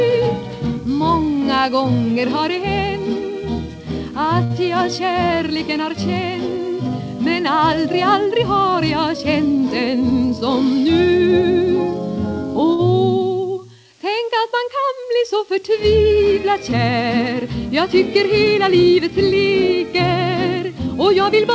Många gånger har det hänt att jag kärleken har känt men aldrig, aldrig har jag känt den som nu förtvivlat kär Jag tycker hela livet leker Och jag vill